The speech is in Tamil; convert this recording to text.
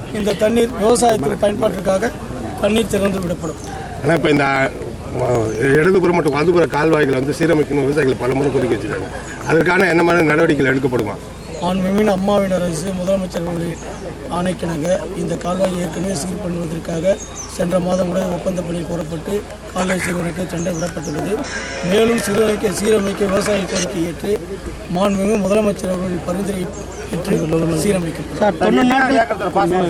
இந்த தண்ணீர் விவசாயத்தில் பயன்பாட்டிற்காக தண்ணீர் திறந்து விடப்படும் ஆனால் இப்போ இந்த இடதுபுறம் மற்றும் வலதுபுற கால்வாய்களை வந்து சீரமைக்கணும் விவசாயிகள் பல முறை கொதிக்க வச்சுருக்காங்க அதற்கான என்ன மாதிரி நடவடிக்கைகள் எடுக்கப்படுமா ஆண்மையின் அம்மாவின் அரசு முதலமைச்சர்களின் ஆணைக்கிணங்க இந்த கால்வாய் ஏற்கனவே சீர் பண்ணுவதற்காக சென்ற மாதம் கூட ஒப்பந்த பணி கோரப்பட்டு கால்வாய் சீரமைக்க சண்டை விடப்பட்டுள்ளது மேலும் சீரமைக்க சீரமைக்க விவசாய கோரிக்கை ஏற்று மாண்புமிகு முதலமைச்சர் அவர்கள் பரிந்துரை ஏற்று சீரமைக்கப்படும்